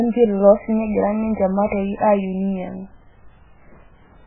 lempira loosinya egira ninje Matoi ayieu ninyang'u